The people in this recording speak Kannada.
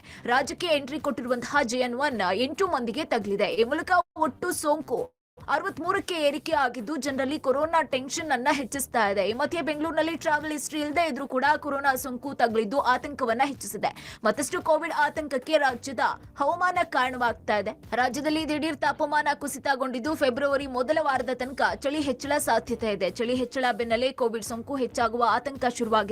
ರಾಜ್ಯಕ್ಕೆ ಎಂಟ್ರಿ ಕೊಟ್ಟಿರುವಂತಹ ಜೆ ಎನ್ ಒನ್ ಎಂಟು ಮಂದಿಗೆ ತಗಲಿದೆ ಈ ಮೂಲಕ ಒಟ್ಟು ಸೋಂಕು ಅರವತ್ಮೂರಕ್ಕೆ ಏರಿಕೆ ಆಗಿದ್ದು ಜನರಲ್ಲಿ ಕೊರೋನಾ ಟೆನ್ಷನ್ ಅನ್ನ ಹೆಚ್ಚಿಸ್ತಾ ಇದೆ ಈ ಮಧ್ಯೆ ಬೆಂಗಳೂರಿನಲ್ಲಿ ಟ್ರಾವೆಲ್ ಹಿಸ್ಟ್ರಿ ಇಲ್ಲದೆ ಇದ್ರೂ ಕೂಡ ಕೊರೋನಾ ಸೋಂಕು ತಗುಲಿದ್ದು ಆತಂಕವನ್ನ ಹೆಚ್ಚಿಸಿದೆ ಮತ್ತಷ್ಟು ಕೋವಿಡ್ ಆತಂಕಕ್ಕೆ ರಾಜ್ಯದ ಹವಾಮಾನ ಕಾರಣವಾಗ್ತಾ ಇದೆ ರಾಜ್ಯದಲ್ಲಿ ದಿಢೀರ್ ತಾಪಮಾನ ಕುಸಿತಗೊಂಡಿದ್ದು ಫೆಬ್ರವರಿ ಮೊದಲ ವಾರದ ತನಕ ಚಳಿ ಹೆಚ್ಚಳ ಸಾಧ್ಯತೆ ಇದೆ ಚಳಿ ಹೆಚ್ಚಳ ಬೆನ್ನಲ್ಲೇ ಕೋವಿಡ್ ಸೋಂಕು ಹೆಚ್ಚಾಗುವ ಆತಂಕ ಶುರುವಾಗಿದೆ